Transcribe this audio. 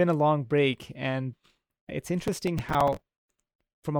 been a long break, and it's interesting how, from a